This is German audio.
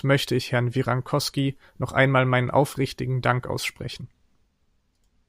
möchte ich Herrn Virrankoski noch einmal meinen aufrichtigen Dank aussprechen.